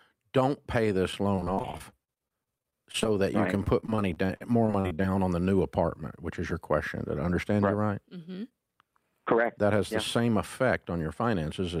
don't pay this loan off, so that you right. can put money down, more money down on the new apartment, which is your question. Did I understand right. you right? Mm-hmm. Correct. That has yeah. the same effect on your finances